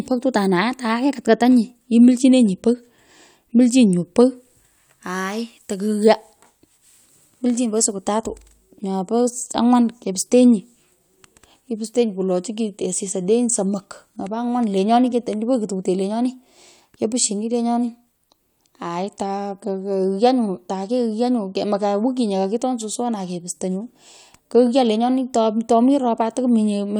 pogh tutanae tae ke katkatanyi, imulchinenyi pogh. imulchinyi nyu pogh, aai tokuyaa. Mulchinyi pogh siku tatu, nyopo anywan, kepustenyi, ipustenyi kulochi, kitee osis odeny, somok nyopu angwan lenyoni. ketoni pogh tukwutee lenyoni. Kepushini lenyoni aaai takoghyaa nye wiki nye kakitoan suswon, akepusto nyu kughyaa lenyoni, tomi, rop, atakumi nye